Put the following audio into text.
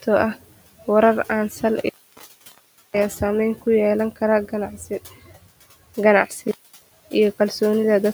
ah warar aan sal saameyn ku yeelan kara ganacsiga iyo kalsoonida